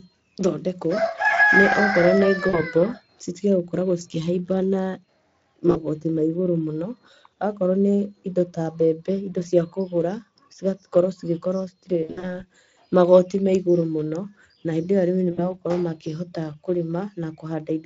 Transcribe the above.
gũthondekwo nĩ okorwo nĩ ngombo, citige gũkoragwo cikĩhaimba na magoti ma igũrũ mũno. Akorwo nĩ indo ta mbembe, indo cia kũgũra, cigakorwo cigĩkorwo citirĩ na magoti ma igũrũ mũno, hĩndĩ ĩyo arĩmi nĩ magũkorwo makĩhota kũrĩma na kũhanda indo